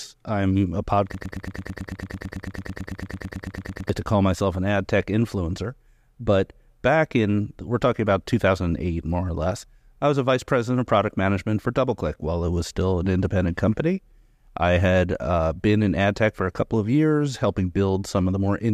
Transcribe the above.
I'm a podcaster like to call myself an ad tech influencer. But back in, we're talking about 2008, more or less, I was a vice president of product management for DoubleClick while it was still an independent company. I had uh, been in ad tech for a couple of years, helping build some of the more